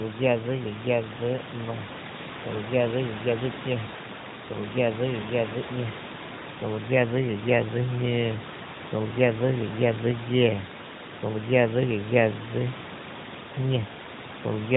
lu gia dsi giⱥ giⱥ dsi köö ‘ni, tü lu gia dsi giⱥ giⱥ dsi kió, tü lu gia dsi giⱥ giⱥ dsi ´ñá, tü lu gia dsi giⱥ giⱥ dsi jñǿǿ, tü lu gia dsi giⱥ giⱥ dsi giⱥⱥ, tü lu gia dsi giⱥ giⱥ dsi jñá, tü lu gia